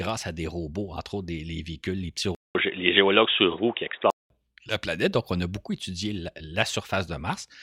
grâce à des robots, entre autres des, les véhicules, les petits robots, les géologues sur roues qui explorent la planète. Donc, on a beaucoup étudié la, surface de Mars.